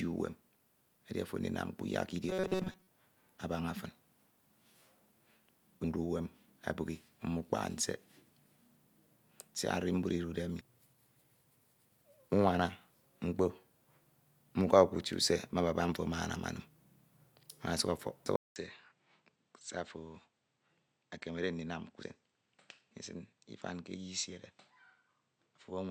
edi ofo ndinam eti uwem uyakke idiọk edeme abaña fin ndu uwem ebighi, umukpaha nsej siak arimbud idude mi nwana mkpo, umukaha ukutie use me baba mfo amaman enin ama ọsuk ọfuk ọsuk ese se afo ekemede ndinam k'usen enye anam